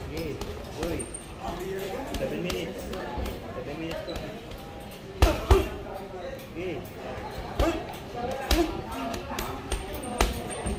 Hey,